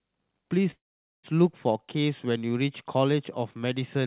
please look for Case when you reach College of Medicine